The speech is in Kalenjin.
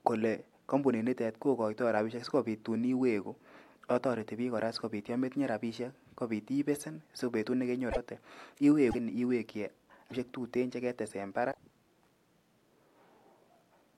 kole kampunit nitet kogoitoo rabishek si tun iwegu. Ak toreti biik kora sikobit yametinye robishek kobit ibesen si betut nekenyoru joto iwegu lakini iwekyi rabishek tuten je ketes en barak.